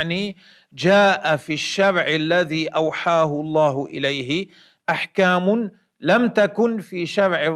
يعني جاء في الشرع الذي اوحاه الله اليه احكام لم تكن في شرع